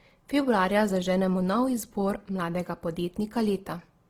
Februarja zaženemo nov izbor mladega podjetnika leta.